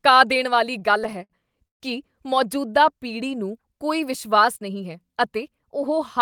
ਅਕਾ ਦੇਣ ਵਾਲੀ ਗੱਲ ਹੈ ਕੀ ਮੌਜੂਦਾ ਪੀੜ੍ਹੀ ਨੂੰ ਕੋਈ ਵਿਸ਼ਵਾਸ ਨਹੀਂ ਹੈ ਅਤੇ ਉਹ